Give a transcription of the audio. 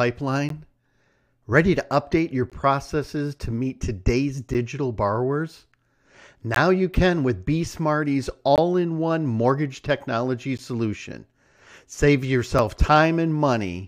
pipeline? Ready to update your processes to meet today's digital borrowers? Now you can with BeSmartee's Smarty's all in one mortgage technology solution. Save yourself time and money